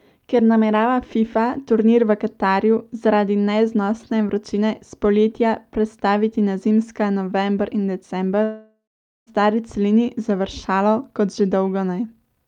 Ker namerava Fifa turnir v Katarju zaradi neznosne vročine s poletja prestaviti na zimska november in december, stari celini završalo kot že dolgo ne.